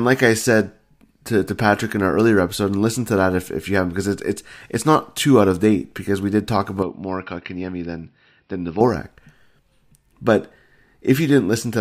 like I said to, to Patrik in our earlier episode, and listen to that if, if you haven't, because it's, it's it's not too out of date because we did talk about more Kotkaniemi than than Dvorak. But if you didn't listen to